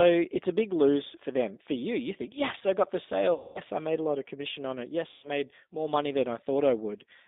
so it's a big lose for them. For you, you think, yes, I got the sale. Yes, I made a lot of commission on it. Yes, made more money than I thought I would.